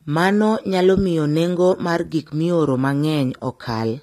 Mano nyalo miyo nengo mar gik mioro mang'eny okal.